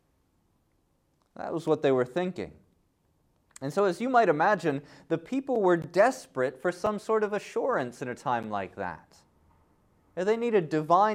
That was what they were thinking. And so, as you might imagine, the people were desperate for some sort of assurance in a time like that. They needed divine